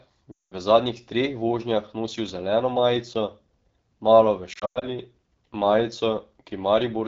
v zadnjih treh vožnjah nosil zeleno majico, malo v šali, majico, ki Mariborčanom